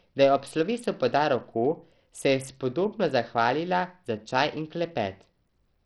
da ji ob slovesu poda roko, da se je spodobno zahvalila za čaj in klepet.